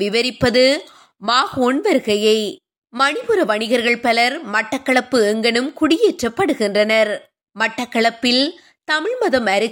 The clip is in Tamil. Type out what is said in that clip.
விவரிப்பது மாகோன் வருகையை மணிபுர வணிகர்கள் பலர் மட்டக்களப்பு எங்கனும் குடியேற்றப்படுகின்றனர் மட்டக்களப்பில் தமிழ் மதம்